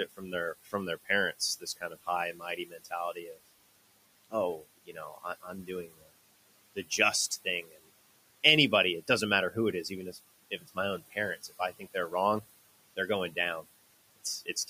it from their from their parents. This kind of high and mighty mentality of, oh, you know, I, I'm doing the the just thing, and anybody, it doesn't matter who it is, even as if it's my own parents, if I think they're wrong, they're going down. It's it's